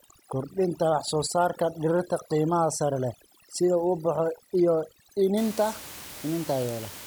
Kordhinta wax soo saarka dhirta qiimaha sare leh sida ubaxa iyo iniin tayo leh.